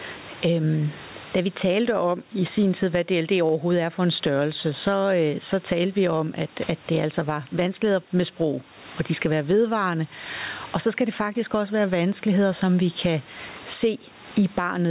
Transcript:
Øhm, da vi talte om i sin tid, hvad DLD overhovedet er for en størrelse, så, øh, så talte vi om, at, at det altså var vanskeligheder med sprog, og de skal være vedvarende. Og så skal det faktisk også være vanskeligheder, som vi kan se i barnets